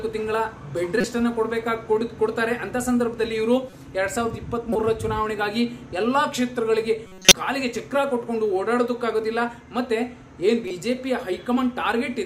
ತಿಂಗಳ ಬೆಡ್ ರೆಸ್ಟನ್ನು ಕೊಡಬೇಕಾಗಿ ಕೊಡ್ ಕೊಡ್ತಾರೆ ಅಂಥ ಸಂದರ್ಭದಲ್ಲಿ ಇವರು ಎರಡು ಸಾವಿರದ ಇಪ್ಪತ್ತ್ಮೂರರ ಚುನಾವಣೆಗಾಗಿ ಎಲ್ಲ ಕ್ಷೇತ್ರಗಳಿಗೆ ಕಾಲಿಗೆ ಚಕ್ರ ಕೊಟ್ಕೊಂಡು ಓಡಾಡೋದಕ್ಕಾಗೋದಿಲ್ಲ ಮತ್ತು ಏನು ಬಿ ಜೆ ಪಿಯ ಹೈಕಮಾಂಡ್ ಟಾರ್ಗೆಟ್